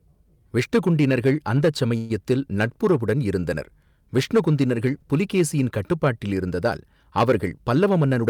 விஷ்ணுகுண்டினர்கள் அந்தச் சமயத்தில் நட்புறவுடன் இருந்தனர், விஷ்ணுகுந்தினர்கள் புலிகேசியின் கட்டுப்பாட்டில் இருந்ததால் அவர்கள் பல்லவ மன்னனுடன்